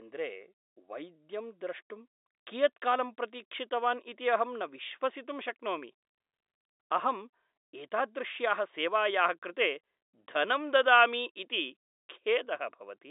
वैद्यं द्रष्टुं कियत्कालं प्रतीक्षितवान् इति अहं न विश्वसितुं शक्नोमि। अहम् एतादृश्याः सेवायाः कृते धनं ददामि इति खेदः भवति।